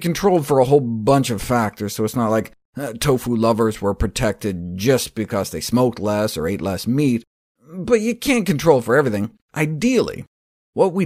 controlled for a whole bunch of factors, so it's not like uh, tofu lovers were protected just because they smoked less or ate less meat, but you can't control for everything. Ideally, what we'd